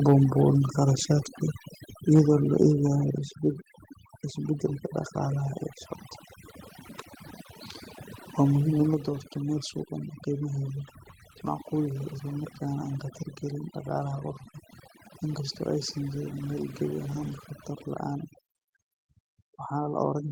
buunbuunin kharashaadka iyadoo loo eegayo isbedelka dhaqaalaha ee socda. Waa muhiim in la doorto meel sugan, qiimaheedu macquul yahay, isla markaana aan khatar galin dhaqaalaha qofka. In kastoo aysan jirin meel gebi ahaanba khatar la’aan ah, waxaa la oran